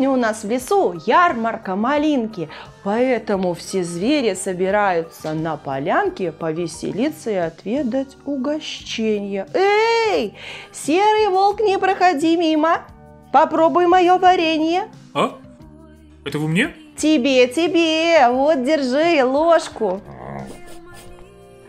у нас в лесу ярмарка малинки, поэтому все звери собираются на полянке повеселиться и отведать угощение. Эй, серый волк, не проходи мимо, попробуй мое варенье. А? Это вы мне? Тебе, тебе, вот держи ложку.